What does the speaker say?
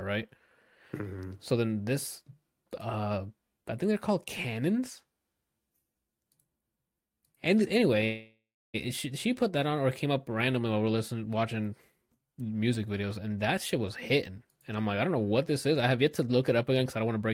right? Mm-hmm. So then this, uh, I think they're called cannons. And anyway, she she put that on or came up randomly while we are listening watching music videos, and that shit was hitting. And I'm like, I don't know what this is. I have yet to look it up again because I don't want to break